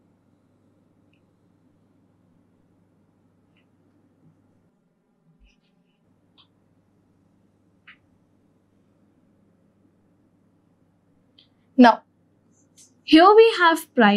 Now, here we have